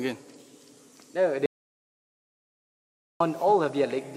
again? No, they on all of their leg.